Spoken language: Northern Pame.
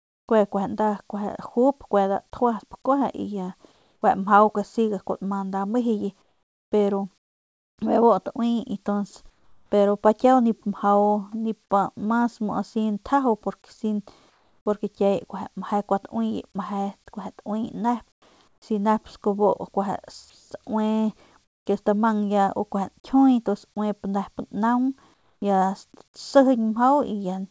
Kueje nda jup kue nda tjuatp kueje y kue siga kua nma nda tamejuye pero bijy bu tauye y ntuns para kiau nip mjau mas muu asi nip ntjajau porque kiaye meje kua tauiye meje nepsaui y stamang ya ñkjiuy ya sauip nep naung ya saxijiñ mjau ya